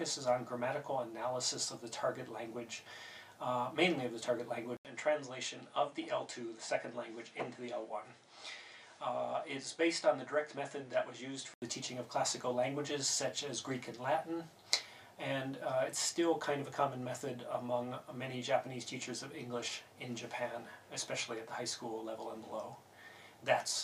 focuses on grammatical analysis of the target language, uh, mainly of the target language, and translation of the L2, the second language, into the L1. Uh, it's based on the direct method that was used for the teaching of classical languages such as Greek and Latin, and uh, it's still kind of a common method among many Japanese teachers of English in Japan, especially at the high school level and below. That's